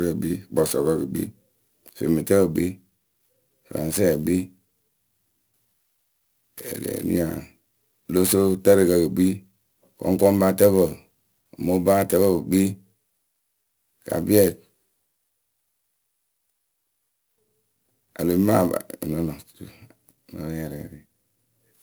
kɨ kpii kɨkpɔsɔkǝ kɨ kpii femetǝkǝ kɨ kpii fɨraŋsɛ kpii losotǝrɨkǝ kɨ kpii, kɔŋkoŋbatǝpǝ mobatǝpǝ pɨ kpii kabiɛ a lóo mɨŋ